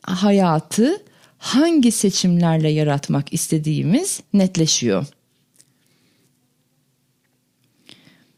hayatı hangi seçimlerle yaratmak istediğimiz netleşiyor.